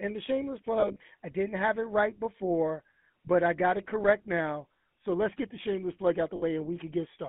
And the shameless plug, I didn't have it right before, but I got it correct now. So let's get the shameless plug out the way and we can get started.